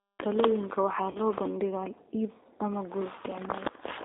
Dhalooyinka waxaa loo soo bandhigaa iib ama guri isticmaal.